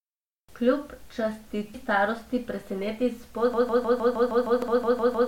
Kljub častitljivi starosti preseneti s življenja.